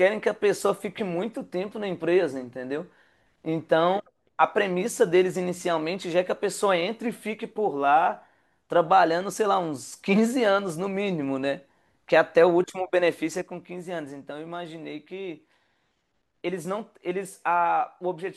querem que a pessoa fique muito tempo na empresa, entendeu? Então, a premissa deles inicialmente já é que a pessoa entre e fique por lá trabalhando, sei lá, uns 15 anos no mínimo, né? Que até o último benefício é com 15 anos. Então, eu imaginei que eles não eles a o objetivo